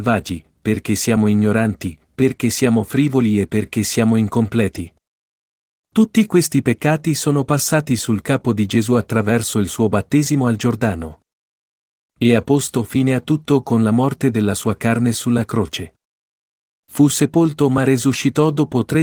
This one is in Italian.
malvagi, perché siamo ignoranti, perché siamo frivoli e perché siamo incompleti. Tutti questi peccati sono passati sul capo di Gesù attraverso il suo battesimo al Giordano. E ha posto fine a tutto con la morte della sua carne sulla croce. Fu sepolto ma resuscitò dopo tre